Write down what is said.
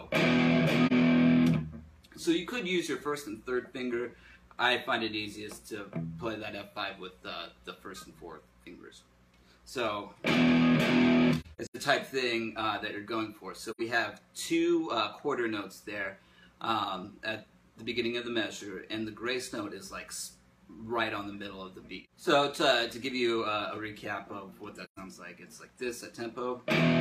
So you could use your first and third finger. I find it easiest to play that F5 with uh, the first and fourth fingers. So it's the type thing uh, that you're going for. So we have two uh, quarter notes there um, at the beginning of the measure, and the grace note is like right on the middle of the beat. So to, to give you a, a recap of what that sounds like, it's like this at tempo.